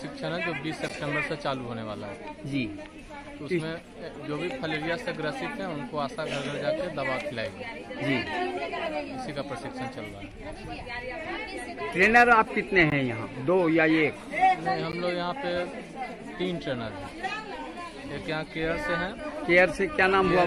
प्रशिक्षण है जो 20 सितंबर से चालू होने वाला है जी तो उसमें जो भी फलेरिया से ग्रसित हैं उनको आशा घर घर जाके दवा खिलाएगी जी इसी का प्रशिक्षण चल रहा है ट्रेनर आप कितने हैं यहाँ दो या एक नहीं हम लोग यहाँ पे तीन ट्रेनर हैं एक यहाँ केयर से हैं केयर से क्या नाम हुआ